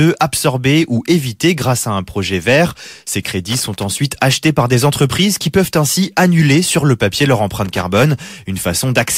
absorbée ou évitée grâce à un projet vert. Ces crédits sont ensuite achetés par des entreprises qui peuvent ainsi annuler sur le papier leur empreinte carbone. Une façon